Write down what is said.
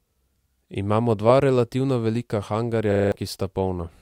Imamo dva relativno velika hangarja, ki sta polna.